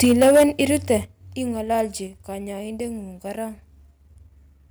ilewen irute, ingololchi kanyoindetngung korong